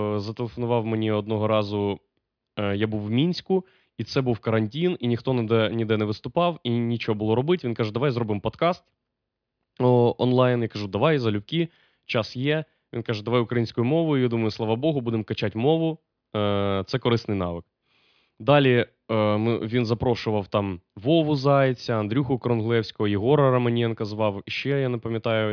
зателефонував мені одного разу. Е, я був в мінську, і це був карантин, і ніхто ніде, ніде не виступав, і нічого було робити. Він каже: Давай зробимо подкаст о, онлайн. Я кажу, давай, залюбки, час є. Він каже, давай українською мовою. Я думаю, слава Богу, будемо качати мову. Е, Це корисний навик. Далі е, він запрошував там Вову Зайця, Андрюху Кронглевського, Єгора Романенка звав. Ще я не пам'ятаю, і